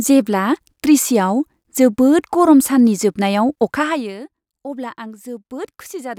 जेब्ला त्रिचिआव जोबोद गरम साननि जोबनायाव अखा हायो अब्ला आं जोबोद खुसि